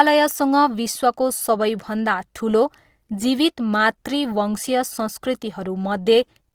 मेघालयसँग विश्वको सबैभन्दा ठुलो जीवित मातृवंशीय संस्कृतिहरूमध्ये